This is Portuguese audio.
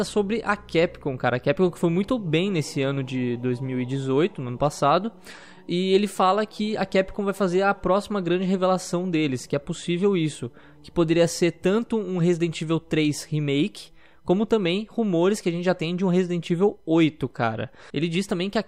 sobre a Capcom, cara. A Capcom que foi muito bem nesse ano de 2018, no ano passado. E ele fala que a Capcom vai fazer a próxima grande revelação deles, que é possível isso, que poderia ser tanto um Resident Evil 3 remake, como também rumores que a gente já tem de um Resident Evil 8, cara. Ele diz também que a